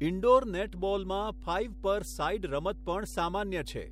Indoor નેટબોલમાં five પર side રમત પણ સામાન્ય છે.